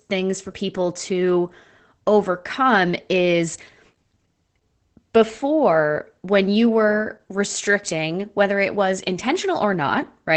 things for people to overcome is before when you were restricting, whether it was intentional or not,